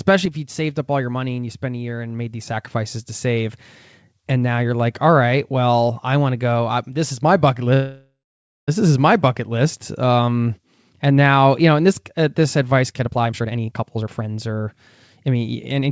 especially if you'd saved up all your money and you spent a year and made these sacrifices to save, and now you're like, all right, well, I want to go. I, this is my bucket list. This is my bucket list. Um, and now you know, and this uh, this advice could apply, I'm sure, to any couples or friends or I mean, anytime